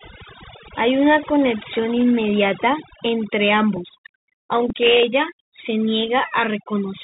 Hay una conexión inmediata entre ambos, aunque ella se niega a reconocerlo.